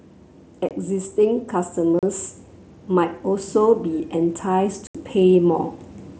existing customers might also be enticed pay more